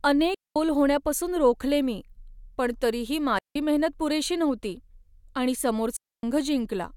अनेक गोल होण्यापासून रोखले मी, पण तरीही माझी मेहनत पुरेशी नव्हती आणि समोरचा संघ जिंकला.